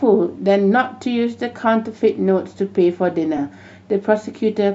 careful then not to use the counterfeit notes to pay for dinner the prosecutor